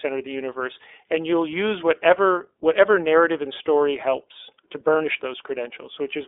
center of the universe. And you'll use whatever whatever narrative and story helps to burnish those credentials, which is